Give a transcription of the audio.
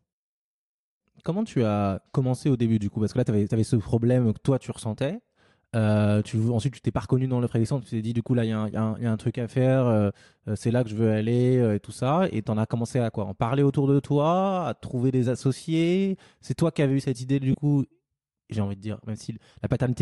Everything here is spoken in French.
Comment tu as commencé au début du coup Parce que là, tu avais, ce problème que toi tu ressentais. Euh, ensuite, tu t'es pas reconnu dans l'offre existante. Tu t'es dit, du coup, là, il y, a un truc à faire. Euh, euh, c'est là que je veux aller et tout ça. Et t'en as commencé à quoi En parler autour de toi, à trouver des associés. C'est toi qui avais eu cette idée, du coup. J'ai envie de dire, même si la paternité